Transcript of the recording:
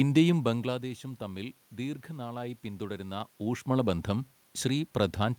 ഇന്ത്യയും ബംഗ്ലദേശും തമ്മിൽ ദീർഘനാളായി പിൻതുടരുന്ന ഊഷ്മളബന്ധം ശ്രീ പ്രധാൻ